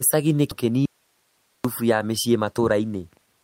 Gicagi nĩ kĩnini ngurubu ya miciĩ matũraini